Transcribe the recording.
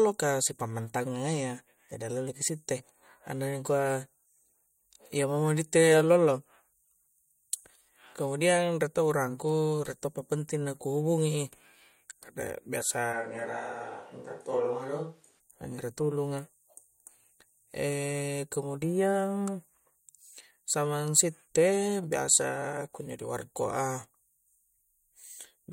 ka si pammantangnganga iya jadi allo-allo ki sitte andana ja angkua iya mamo ni itte allo-allo kemudiang riek to' urang ku riek toppa penting naku hubungi i rek biasa ngera minta tolonga do angera tulunga kemudiang samang sittei biasa kunjo di warko'a